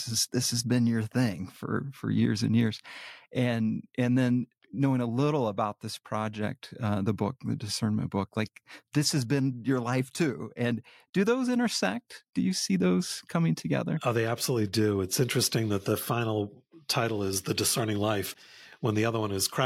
is this has been your thing for for years and years. And and then knowing a little about this project, uh, the book, the discernment book, like this has been your life too. And do those intersect? Do you see those coming together? Oh, they absolutely do. It's interesting that the final title is The Discerning Life when the other one is